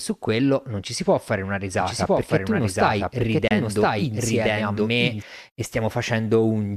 su quello non ci si può fare una risata perché tu non stai ridendo insieme a me e stiamo facendo un